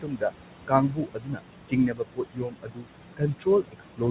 ꯃꯇꯨꯡꯗ ꯀꯥꯡꯕꯨ ꯑꯗꯨꯅ ꯆꯤꯡꯅꯕ ꯄꯣꯠꯌꯣꯝ ꯑꯗꯨ ꯀꯟꯇ꯭ꯔꯣꯜ ꯑꯦꯛꯁꯄ꯭ꯂꯣꯖꯟ